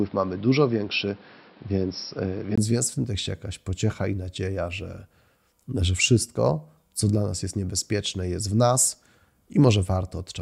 mamy dużo większy, więc, y, więc jest w tym tekście jakaś pociecha i nadzieja, że, że wszystko, co dla nas jest niebezpieczne, jest w nas i może warto od